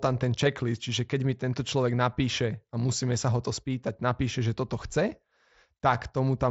tam ten checklist, čiže keď mi tento človek napíše, a musíme sa ho to spýtať, napíše, že toto chce, tak tomu tam